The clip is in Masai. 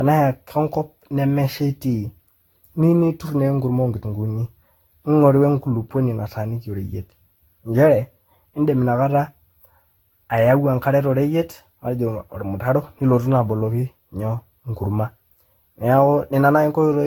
teneyaka enkop nemesheta neyeu niturr naa enkumoo onkitunguni, ingoru enkuluponi nataaniki royieta inchere iindim inakata ayau onkare to royiet peejing' ormutaro nilotu naa aboloki nyoo, inkurrumwa naaku nena nai inkotoi